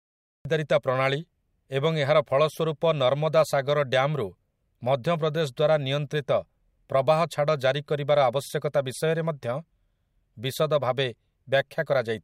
ବ୍ୟୟ ଭାଗିଦାରିତା ପ୍ରଣାଳୀ ଏବଂ ଏହାର ଫଳସ୍ୱରୂପ ନର୍ମଦା ସାଗର ଡ୍ୟାମ୍‌ରୁ ମଧ୍ୟପ୍ରଦେଶ ଦ୍ୱାରା ନିୟନ୍ତ୍ରିତ ପ୍ରବାହଛାଡ଼ ଜାରି କରିବାର ଆବଶ୍ୟକତା ବିଷୟରେ ମଧ୍ୟ ବିଷଦଭାବେ ବ୍ୟାଖ୍ୟା କରାଯାଇଥିଲା